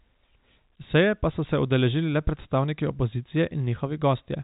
Seje pa so se udeležili le predstavniki opozicije in njihovi gostje.